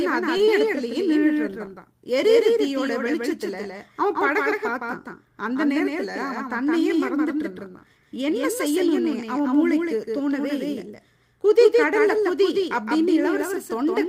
அதே இடத்துலையே நின்றுட்டு இருந்தான் எரியிற தீயோட வெளிச்சத்தில் அவன் படகை பார்த்தான் அந்த நேரத்தில் அவன் தன்னையே மறந்துட்டு இருந்தான் என்ன செய்யணும்னே அவன் மூளைக்கு தோணவே இல்லை குதி கடல்ல குதி அப்படின்னு இளவரசர் தொண்டை